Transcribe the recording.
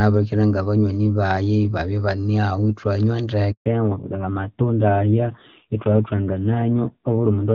ngabanywani bayi babya ibanahu ithwanywa ndeke ngamatunda aya, ithwathwanginanywa obulimundu